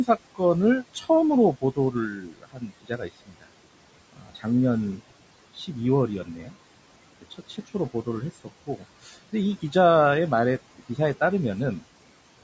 사건을 처음으로 보도를 한 기자가 있습니다. 어, 작년 12월이었네요. 그때 첫 최초로 보도를 했었고, 근데 이 기자의 말에 기사에 따르면은